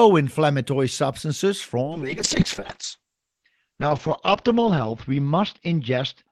inflammatory substances from omega 6 fats. Now, for optimal health, we must ingest